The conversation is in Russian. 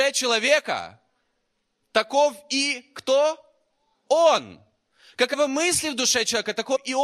человека, таков и кто? Он. Каковы мысли в душе человека, таков и